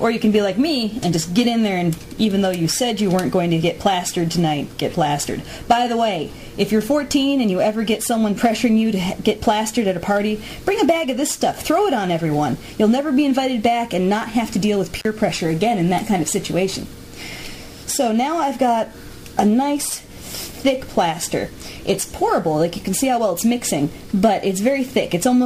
or you can be like me and just get in there and even though you said you weren't going to get plastered tonight, get plastered. By the way, if you're 14 and you ever get someone pressuring you to get plastered at a party, bring a bag of this stuff. Throw it on everyone. You'll never be invited back and not have to deal with peer pressure again in that kind of situation. So now I've got a nice thick plaster. It's pourable, like you can see how well it's mixing, but it's very thick. It's almost